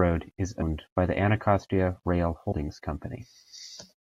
is owned by the Anacostia Rail Holdings Company.